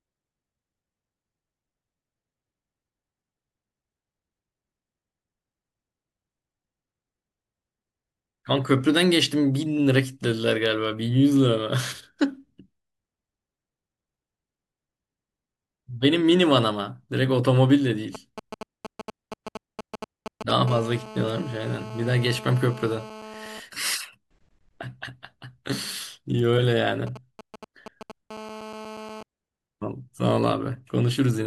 Kan köprüden geçtim 1000 lira kitlediler galiba. bin yüz lira mı? Benim minivan ama. Direkt otomobil de değil. Daha fazla kitliyorlarmış aynen. Bir daha geçmem köprüden. İyi öyle yani. Tamam. Sağ ol abi. Konuşuruz yine.